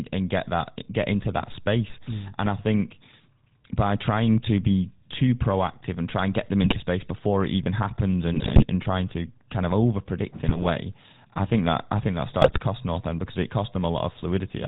and get that get into that space. Mm. And I think by trying to be too proactive and try and get them into space before it even happens and, and, and trying to kind of over predict in a way, I think that I think that started to cost North End because it cost them a lot of fluidity,